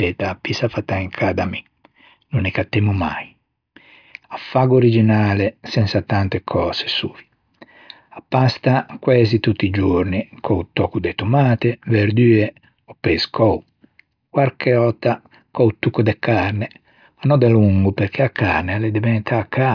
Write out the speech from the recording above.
speta a pissa fæta in cà da mi, no ne cattemmo mai. Â faggo originale sensa tante cöse sovia. A pasta quæxi tutti i giorni, co-o tocco de tomate, verdue ò pescou, quarche òtta co-o tocco de carne, no delongo perché a carne a l'é deventâ caa.